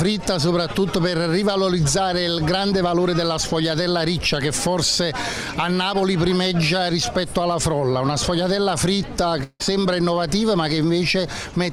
fritta soprattutto per rivalorizzare il grande valore della sfogliatella riccia che forse a Napoli primeggia rispetto alla frolla, una sfogliatella fritta che sembra innovativa ma che invece mette